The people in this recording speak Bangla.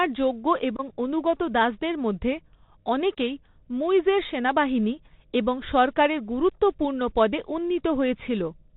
যোগ্য এবং অনুগত দাসদের মধ্যে অনেকেই মুইজের সেনাবাহিনী এবং সরকারের গুরুত্বপূর্ণ পদে উন্নীত হয়েছিল।